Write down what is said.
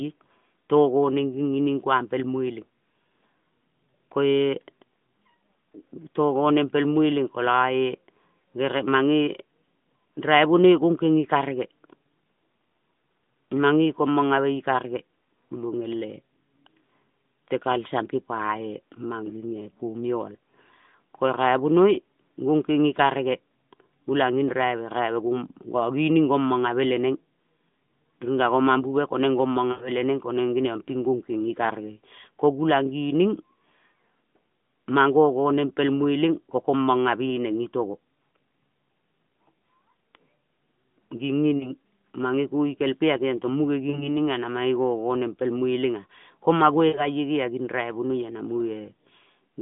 to go neng nging ining kuang pel mueleng. Ke-e, togo neng pel mueleng kolo e bere mange raibenoi gongkeng i karege. Mange kong mongabe, i karege kulong el te culture mpe pa mang nging pomioil. Ko raibenon gongkengi. Gulang nging raibe, raibe gomo ngo sining gomong abe le neng. Ringaggo mamb ube ko neng gongmogambe le neng ko neng gongkeng i karege. Ko gulang gining mango go neng pel mueleng, ko komongabe neng itogo. Ning ming mange kongi kel pe kengion tong munge nging ining na mange ngo so neng pel mueleng nga. Ko mag wegaie munge ea na munge